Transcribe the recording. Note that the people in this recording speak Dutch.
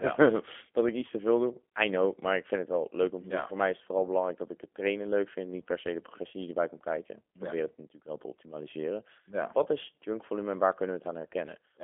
Ja. dat ik iets te veel doe. I know, maar ik vind het wel leuk om te ja. doen. Voor mij is het vooral belangrijk dat ik het trainen leuk vind. Niet per se de progressie die erbij komt kijken. Ik probeer het natuurlijk wel te optimaliseren. Wat is junk volume en waar kunnen we het aan herkennen?